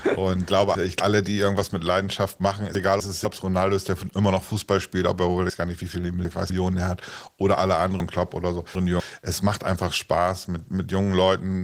Und äh, ich glaube, alle, die irgendwas mit Leidenschaft machen, ist es egal, ob es Ronaldo ist, der immer noch Fußball spielt, ob er, ich weiß gar nicht, wie viele Millionen er hat, oder alle anderen, Jürgen Klopp oder so. Es macht einfach Spaß, mit, mit jungen Leuten